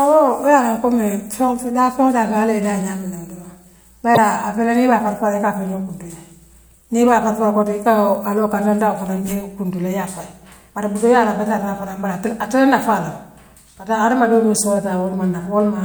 woo wooleyaatina nko mee feŋo feŋ daa feŋ daa feŋ allah yaa ňaami ňaa doroŋ bare afele nii ibaa farfarla ikaa a feňoo kuntule ňiŋ ibaa kafoo kotike ika awoo alawoo kartantaŋoo fanaŋ yewoo kuntule yaa fayi bare muŋbe yaala betiyaata nan fanaŋ ate ate ye nafaa la. fataa hadama dool le solataal woole man naf woolemaa